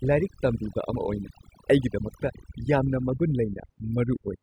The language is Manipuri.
ꯂꯥꯏꯔꯤꯛ ꯇꯝꯕꯤꯕ ꯑꯃ ꯑꯣꯏꯅ ꯑꯩꯒꯤꯗꯃꯛꯇ ꯌꯥꯝꯅ ꯃꯒꯨꯟ ꯂꯩꯅ ꯃꯔꯨ ꯑꯣꯏ꯫